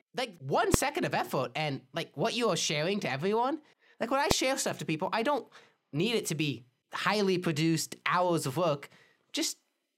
like one second of effort and like what you are sharing to everyone. Like when I share stuff to people, I don't need it to be highly produced hours of work. Just